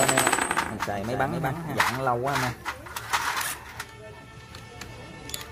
anh em mình xài máy bắn ha dặn lâu quá anh em